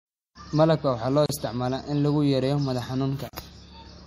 malab waxaa loo isticmaalaa in lagu yareeyo madax xanuunka.